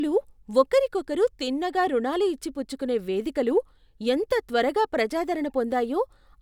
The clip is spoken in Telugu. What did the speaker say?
ఒకరికొకరు తిన్నగా రుణాలు ఇచ్చి పుచ్చుకునే వేదికలు ఎంత త్వరగా ప్రజాదరణ పొందాయో